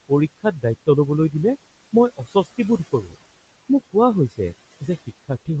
পৰীক্ষাত দায়িত্ব ল'বলৈ দিলে মই অস্বস্তিবোধ কৰোঁ। মোক কোৱা হৈছে যে শিক্ষাৰ্থীসকলৰ